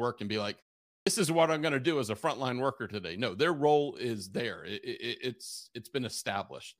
work and be like, this is what I'm going to do as a frontline worker today. No, their role is there. It, it, it's it's been established.